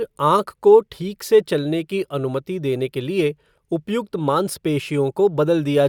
आँख को ठीक से चलने की अनुमति देने के लिए उपयुक्त माँसपेशियों को बदल दिया